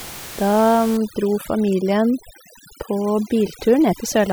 Da dro familien på biltur ned til